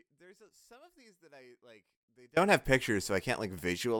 don't have pictures, so I can't like visualize